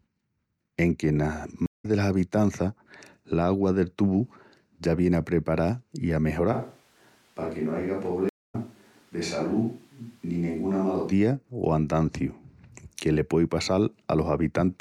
enque enas mas delas abitanças l'augua del tubu ya vieni aprepará i amejorá, paque no aiga poblemas de salú ni nenguna malotía o andanciu, que le puei passal alos abitantis